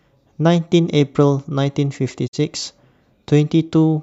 nineteen April nineteen fifty six twenty two